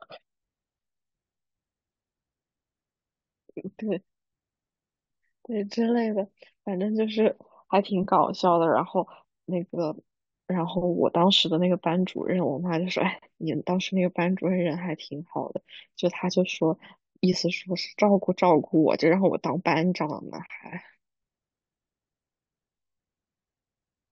对，对之类的，反正就是还挺搞笑的。然后那个，然后我当时的那个班主任，我妈就说：“哎，你们当时那个班主任人还挺好的。”就她就说，意思说是照顾照顾我，就让我当班长呢，还